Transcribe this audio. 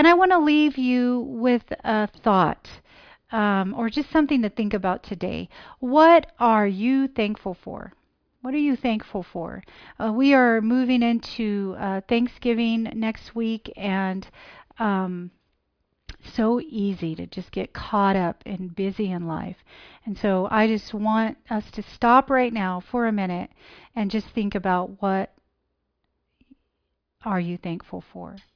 I want to leave you with a thought um, or just something to think about today. What are you thankful for? What are you thankful for? Uh, we are moving into uh, Thanksgiving next week, and um, it's so easy to just get caught up and busy in life. And so I just want us to stop right now for a minute and just think about what are you thankful for?